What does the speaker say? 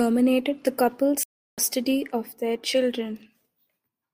terminated the couple's custody of their children.